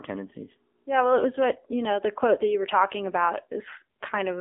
tendencies. Yeah, well, it was what, you know, the quote that you were talking about is kind of